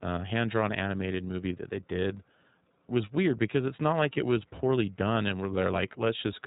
uh, hand drawn animated movie that they did was weird because it's not like it was poorly done and where they're like, let's just